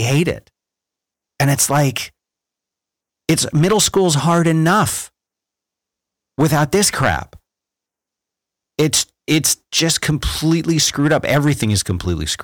hate it. And it's like, it's middle school's hard enough without this crap. It's it's just completely screwed up. Everything is completely screwed